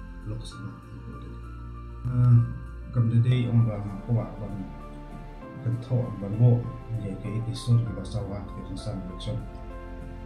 lok sa ba ko de a kam de de um ba ma ko ba ba kin tho ba mo ye ke ki sur ki ba sa wa ki chong sam ki chong